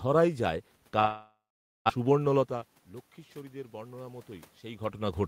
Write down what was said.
ধরাই যায় সুবর্ণলতা, লক্ষ্মীশ্বরীদের বর্ণনা মতোই সেই ঘটনা ঘটত